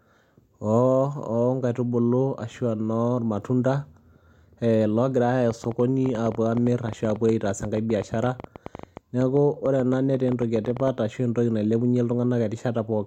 oo oo nkaitubulu ashu enormatunda ee loogirai aaya osokoni aapuo aamir ashu aapuo aitas enkae biashara. Neeku ore ena netaa entoki e tipat ashu entoki nailepunye iltung'anak erishata pookin